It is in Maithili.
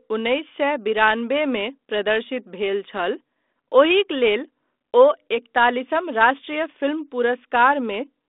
उन्नैस सए बिरानबे मे प्रदर्शित भेल छल, ओहिक लेल ओ एकतालिसम राष्ट्रीय फिल्म पुरस्कारमे